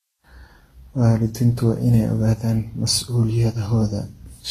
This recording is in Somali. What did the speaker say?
Waalidiintu waa inay ogaadaan mas'uuliyadahooda